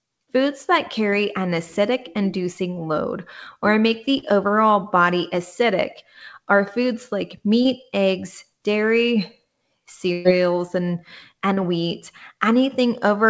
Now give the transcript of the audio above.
Foods that carry an acidic inducing load or make the overall body acidic are foods like meat, eggs, dairy, cereals, and, and wheat, anything over